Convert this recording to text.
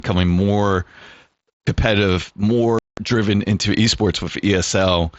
becoming more competitive, more driven into esports with ESL,